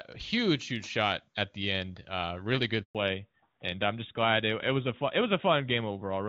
huge, huge shot at the end. Uh, really good play, and I'm just glad it, it was a fun, it was a fun game overall,